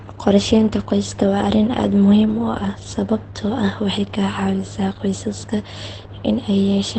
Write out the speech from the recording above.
Qorsheynta qoyska waa arrin aad muhiim u ah sababtoo ah waxay ka caawisaa qoysaska in ay yeeshaan